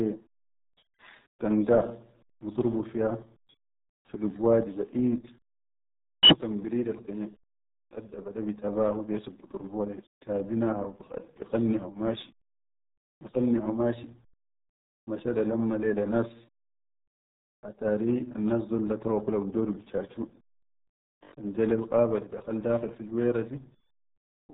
le ganga bidurbu fiya fi lub wadi baʼid, hu kan biridal qine, dadda bad bitaba hu bihesib bidurbuw le tabina haw biqanni haw mashi, biqanni haw mashi, masha da klamma le la nas atari annas dol da tawwa kula bidoru bichachu kan ja lel qaba di dakhal dakhi fil were di